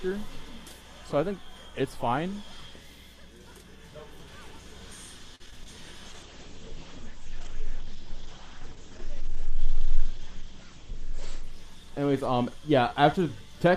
so I think it's fine. Anyways, um, yeah, after